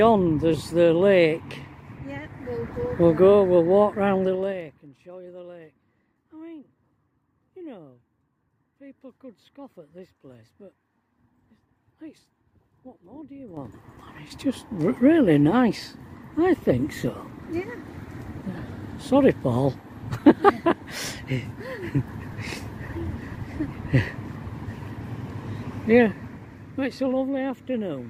beyond there's the lake. We'll go, we'll walk round the lake and show you the lake. I mean, you know, people could scoff at this place, but it's, it's what more do you want? I mean, it's just really nice. I think so. Yeah. Sorry, Paul. yeah, well, it's a lovely afternoon